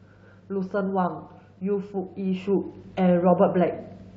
Lucien Wang Yu Foo Yee Shoon and Robert Black